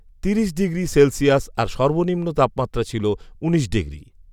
তিরিশ degree Celsius আর সর্বনিম্ন তাপমাত্রা ছিল উনিশ ডিগ্রি